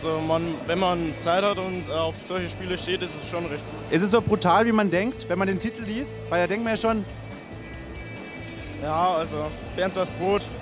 Also man, wenn man Zeit hat und äh, auf solche Spiele steht, ist es schon recht Ist es so brutal, wie man denkt, wenn man den Titel liest? Weil da denkt man ja schon. Ja, also Bernd das Boot,